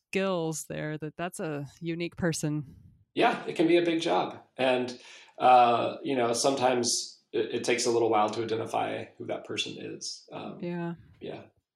skills there that that's a unique person. Yeah, it can be a big job, and uh, you know sometimes it, it, takes a little while to identify who that person is. Um, yeah. Yeah.